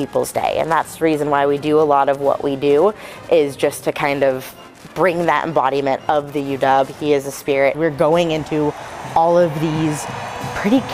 people's day, and that's the reason why we do a lot of what we do, is just to kind of bring that embodiment of the UW. He is a spirit. We're going into all of these pretty